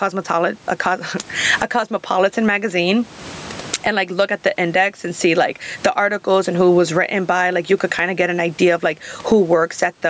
cosmopolitan a, cos, a cosmopolitan magazine and like look at the index and see like the articles and who was written by like you could kind of get an idea of like who works at